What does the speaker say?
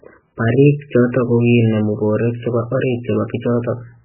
Bariiik chotok kokoinemu borwek chebo orit chebo bichotok